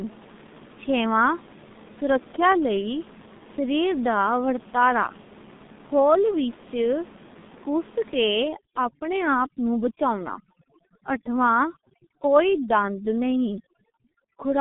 چھیمہ، سرکھیا لئی سریر دا ورتارا۔ کھول وچ گھس کے اپنے آپ نوں بچاؤنا۔ اٹھما، کجھ دانت نئیں۔